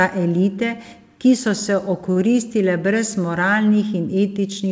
elite, ki so se okoristile brez moralnih in etičnih